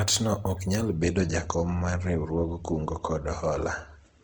ng'atno ok nyal bedo jakom mar riwruog kungo kod hola